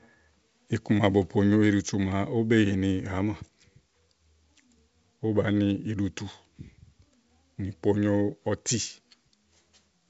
iku ma bo ponyo iɖutu màa ówó be yì ni hàámà. owo bani iɖutu nì ponyo ɔti